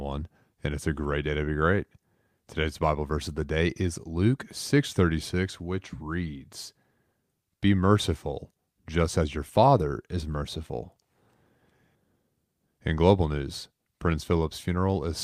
and it's a great day to be great. Today's Bible verse of the day is Luke 6:36, which reads, "Be merciful, just as your Father is merciful." In global news, Prince Philip's funeral is